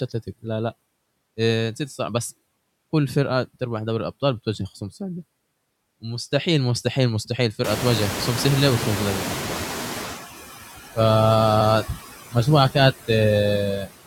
اتلتيكو لا لا نسيت بس كل فرقه بتربح دوري الابطال بتواجه خصوم صعبه ومستحيل مستحيل مستحيل فرقه تواجه خصوم سهله وتفوز بدوري الابطال فمجموعة كانت آه،